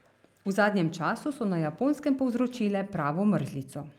V zadnjem času so na Japonskem povzročile pravo mrzlico.